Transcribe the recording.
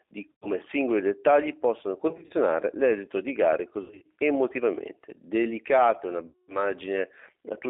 di come singoli dettagli possono condizionare l'esito di gare così emotivamente delicate, una immagine a tutta